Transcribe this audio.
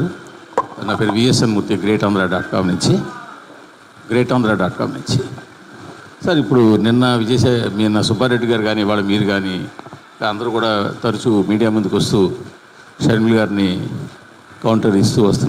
నా పేరు VSN Murthy great Andhra dot com నుంచి గ్రేట్ ఆంధ్ర డాట్ కామ్ నుంచి సార్ ఇప్పుడు నిన్న విజయసాయి నిన్న సుబ్బారెడ్డి గారు కానీ వాళ్ళు మీరు కానీ అందరూ కూడా తరచూ మీడియా ముందుకు వస్తూ షర్మిల్ గారిని కౌంటర్ ఇస్తూ